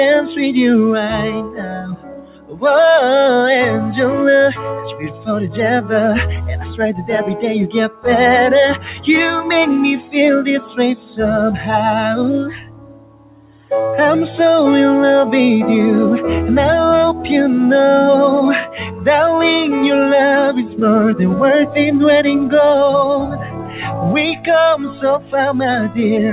dance with you right now Whoa, Angela, That's beautiful as ever And I swear that every day you get better You make me feel this way somehow I'm so in love with you And I so far, my dear